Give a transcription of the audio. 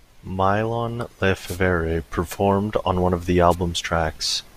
Mylon LeFevre performed on one of the album's tracks,